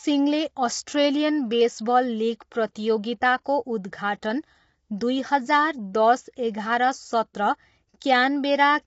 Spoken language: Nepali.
सिंहले अस्ट्रेलियन बेसबल लिग प्रतियोगिताको उद्घाटन दुई हजार दस एघार सत्र क्यानबेरा